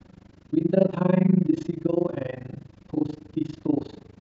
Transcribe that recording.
Winter Time Desigual and Tostitos